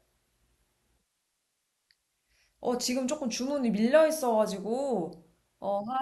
어, 지금 조금 주문이 밀려 있어가지고, 어,